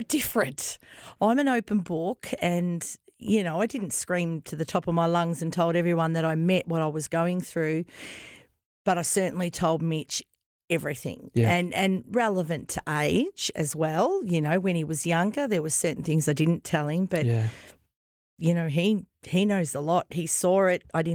different. I'm an open book and you know, I didn't scream to the top of my lungs and told everyone that I met what I was going through, but I certainly told Mitch everything yeah. and and relevant to age as well you know when he was younger there were certain things i didn't tell him but yeah you know, he he knows a lot. He saw it. I